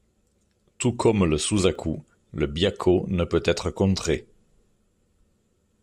Tout comme le Suzaku, le byakko ne peut être contré.